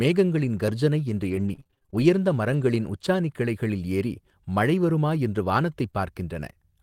மேகங்களின் கர்ஜனை என்று எண்ணி உயர்ந்த மரங்களின் உச்சாணிக் கிளைகளில் ஏறி மழை வருமா என்று வானத்தைப் பார்க்கின்றன